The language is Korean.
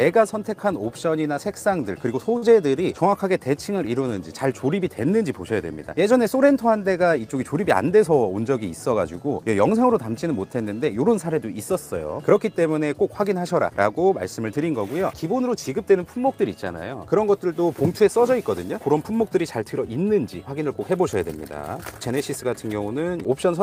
내가 선택한 옵션이나 색상들 그리고 소재들이 정확하게 대칭을 이루는지 잘 조립 조립이 됐는지 보셔야 됩니다. 예전에 소렌토 한 대가 이쪽이 조립이 안 돼서 온 적이 있어가지고 예, 영상으로 담지는 못했는데 이런 사례도 있었어요. 그렇기 때문에 꼭 확인하셔라 라고 말씀을 드린 거고요. 기본으로 지급되는 품목들 있잖아요. 그런 것들도 봉투에 써져 있거든요. 그런 품목들이 잘 들어있는지 확인을 꼭 해보셔야 됩니다. 제네시스 같은 경우는 옵션